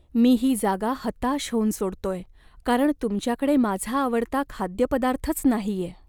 मी ही जागा हताश होऊन सोडतोय कारण तुमच्याकडे माझा आवडता खाद्यपदार्थच नाहीये.